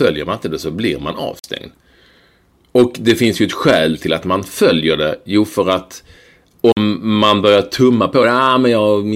följer man inte det så blir man avstängd. Och det finns ju ett skäl till att man följer det. Jo, för att om man börjar tumma på det. Ah, men jag